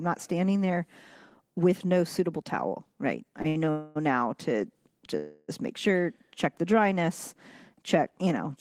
not standing there with no suitable towel. Right? I know now to just make sure check the dryness check, you know,